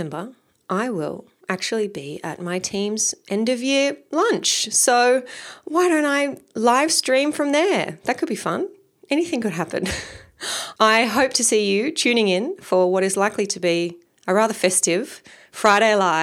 December, I will actually be at my team's end of year lunch. So why don't I live stream from there? That could be fun. Anything could happen. I hope to see you tuning in for what is likely to be a rather festive Friday Live